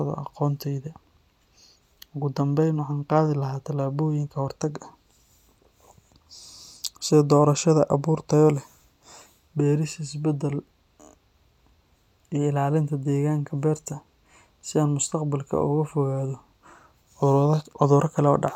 aqoontayda. Ugu dambayn, waxaan qaadi lahaa tillaabooyin ka hortag ah, sida doorashada abuur tayo leh, beeris isbedbeddel leh, iyo ilaalinta deegaanka beerta si aan mustaqbalka uga fogaado cudurro kale oo dhaca.